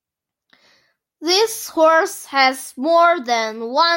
This horse has more than one